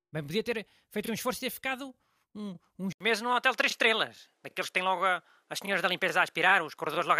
Bem, podia ter feito um esforço e ter ficado um, uns meses num hotel 3 estrelas. Daqueles que têm logo a, as senhoras da limpeza a aspirar, os corredores logo